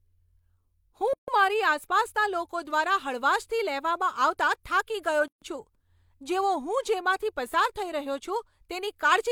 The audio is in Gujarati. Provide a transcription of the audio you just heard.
હું મારી આસપાસના લોકો દ્વારા હળવાશથી લેવામાં આવતા થાકી ગયો છું, જેઓ હું જેમાંથી પસાર થઈ રહ્યો છું, તેની કાળજી